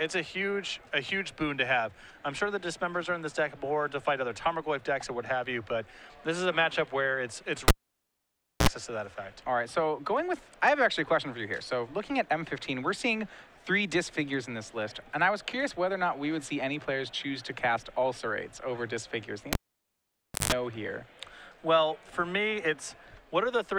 it's a huge a huge boon to have. I'm sure the dismembers are in this deck more to fight other Tarmogoyf decks or what have you, but this is a matchup where it's it's access to that effect. All right, so going with I have actually a question for you here. So looking at M15, we're seeing three disfigures in this list, and I was curious whether or not we would see any players choose to cast ulcerates over disfigures. And no here. Well, for me, it's what are the three